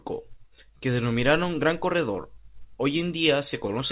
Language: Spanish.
que denominaron "Gran Corredor", hoy en día se conoce